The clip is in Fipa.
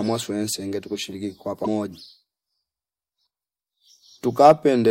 yamwa nswese ngete tukushiriki kwa pamoja. Tuka pendele